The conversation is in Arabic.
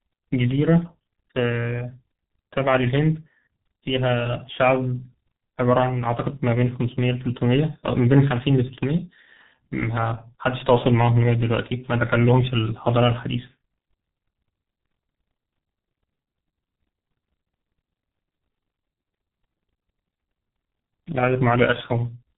جزيرة آه، تابعة للهند فيها شعب عبارة عن أعتقد ما بين 500 ل 300 أو من بين 50 ل 300 ما حدش تواصل معاهم لغاية دلوقتي ما دخلهمش الحضارة الحديثة غير مع أسهم